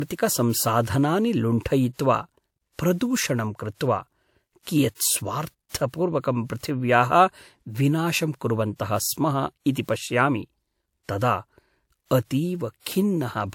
प्राकृतिकसंसाधनानि लुण्ठयित्वा प्रदूषणं कृत्वा कियत् स्वार्थपूर्वकं पृथिव्याः विनाशं कुर्वन्तः स्मः इति पश्यामि तदा अतीव खिन्नः